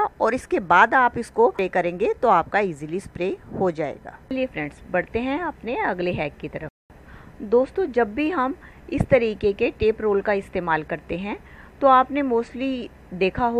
और इसके बाद आप इसको स्प्रे करेंगे तो आपका इजीली स्प्रे हो जाएगा चलिए फ्रेंड्स बढ़ते हैं अपने अगले हैक की तरफ दोस्तों जब भी हम इस तरीके के टेप रोल का इस्तेमाल करते हैं तो आपने मोस्टली देखा